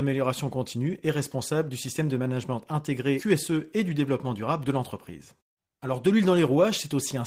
l'amélioration continue et responsable du système de management intégré QSE et du développement durable de l'entreprise. Alors de l'huile dans les rouages, c'est aussi un